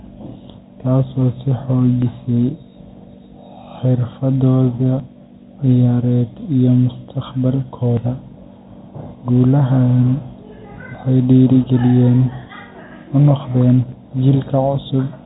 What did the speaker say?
taasoo sii xoojisay xirfadooda ciyaareed iyo mustaqbalkooda. Guulahan waxay dhiirrigelin u noqdeen jiilka cusub